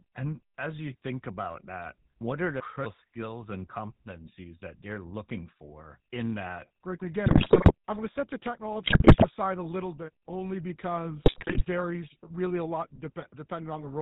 And as you think about that, what are the critical skills and competencies that they're looking for in that? Great. Again, so I'm going to set the technology piece aside a little bit, only because it varies really a lot dep- depending on the